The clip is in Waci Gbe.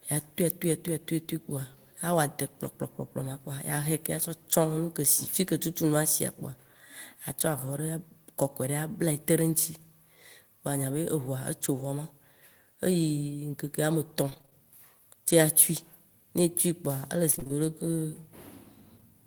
etoe toe kpoa, ya wɔ ade kplɔ, kplɔ, kplɔ ma kpoa, ya hɛ keŋ akɔ tsɔ ŋke si fike tutu nua si kpoa, ya tsɔ avɔ ɖe kɔmɔe ɖe ablaɛ te ɖe eŋti kpoa anya be eʋua etso vɔɛ ma. Eyi ŋkeke ametɔ̃ ce yatui, ne etui kpoa ele sie leke,